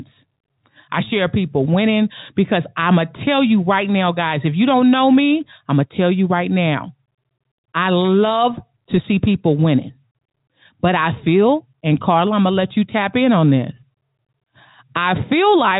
I share people winning because I'm going to tell you right now, guys, if you don't know me, I'm going to tell you right now. I love to see people winning, but I feel, and Carla, I'm going to let you tap in on this. I feel like